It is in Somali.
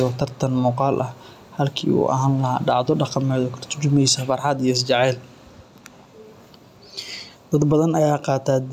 digo tartan muqal ah dacdo kabilawaneyso farxaad iyo jacel, dad badan aya qatan